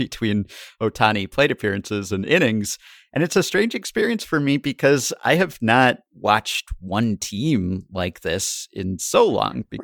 between Ohtani plate appearances and innings. And it's a strange experience for me because I have not watched one team like this in so long